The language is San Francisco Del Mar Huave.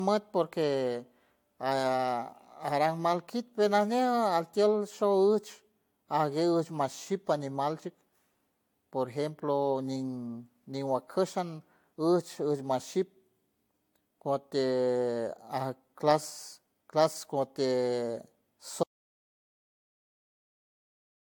muot porque aa aran mal kit kenajñe ja altiold shouch aguey uch maship panimal ship por ejemplo nin nin guacusha ush maship cuetie a clas clas cuoti